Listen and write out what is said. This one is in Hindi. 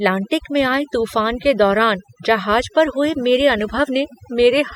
अटलांटिक में आए तूफान के दौरान जहाज पर हुए मेरे अनुभव ने मेरे